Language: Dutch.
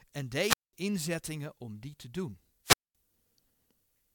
en deze inzettingen om die te doen.